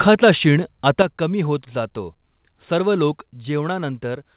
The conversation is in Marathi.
दुःखाचा शिण आता कमी होत जातो, सर्व लोक जेवणा नंतर